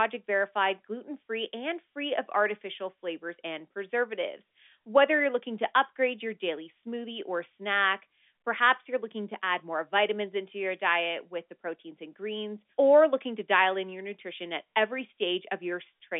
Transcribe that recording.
project verified, gluten free, and free of artificial flavors and preservatives. Whether you're looking to upgrade your daily smoothie or snack, Perhaps you're looking to add more vitamins into your diet with the proteins and greens, or looking to dial in your nutrition at every stage of your